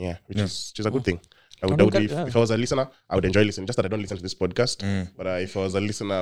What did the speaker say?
yeah which, yeah. Is, which is a good mm. thing i would, I would get, if, yeah. if i was a listener i would mm. enjoy listening just that i don't listen to this podcast mm. but uh, if i was a listener i